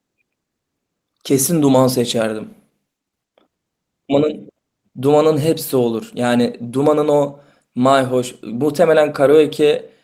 Kesin Duman seçerdim. Duman'ın Duman'ın hepsi olur. Yani Duman'ın o mayhoş muhtemelen karaoke